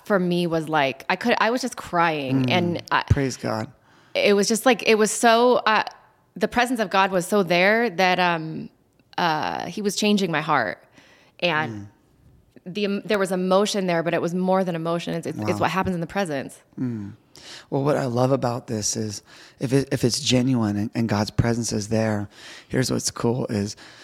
for me was like i could i was just crying mm, and I, praise god it was just like it was so uh, the presence of God was so there that um, uh, He was changing my heart, and mm. the um, there was emotion there, but it was more than emotion. It's, it's, wow. it's what happens in the presence. Mm. Well, what I love about this is if it, if it's genuine and, and God's presence is there. Here's what's cool is